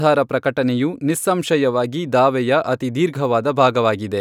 ಆಧಾರಪ್ರಕಟನೆಯು ನಿಸ್ಸಂಶಯವಾಗಿ ದಾವೆಯ ಅತಿ ದೀರ್ಘವಾದ ಭಾಗವಾಗಿದೆ.